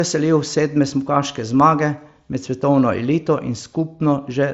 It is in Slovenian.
veselil sedme smukaške zmage med svetovno elito in skupno že